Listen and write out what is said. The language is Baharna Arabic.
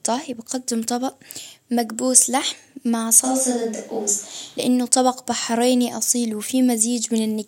طاهي بقدم طبق مدبوس لحم مع صلصة الدؤوب، لإنه طبق بحريني أصيل وفيه مزيج من